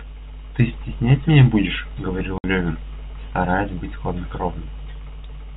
Ты стеснять меня будешь, — говорил Левин, стараясь быть хладнокровным.